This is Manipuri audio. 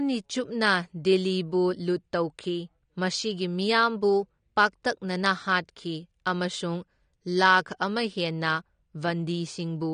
ꯆꯨꯞꯅ ꯗꯤꯜꯂꯤꯕꯨ ꯂꯨꯠ ꯇꯧꯈꯤ, ꯃꯁꯤꯒꯤ ꯃꯤꯌꯥꯝꯕꯨ ꯄꯥꯛꯇꯛꯅꯅ ꯍꯥꯠꯈꯤ ꯑꯃꯁꯨꯡ ꯂꯥꯛꯈ ꯑꯃ ꯍꯦꯟꯅ ꯕꯟꯗꯤꯁꯤꯡꯕꯨ